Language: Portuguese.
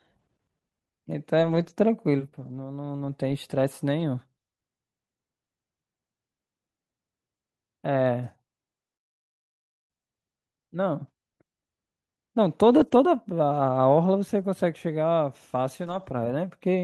Então é muito tranquilo, pô. Não, não, não tem estresse nenhum. É. Não. Não, toda, toda a a orla você consegue chegar fácil na praia, né? Porque.